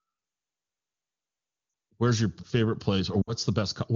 "Where's your favorite place, or what's the best? Co- what's